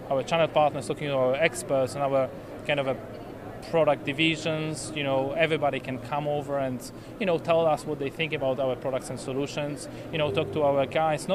our channel partners talking to our experts and our kind of a product divisions. You know, everybody can come over and you know tell us what they think about our products and solutions. You know, talk to our guys not